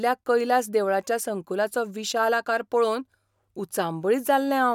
कैलास देवळाच्या संकुलाचो विशाल आकार पळोवन उचांबळीत जाल्लें हांव!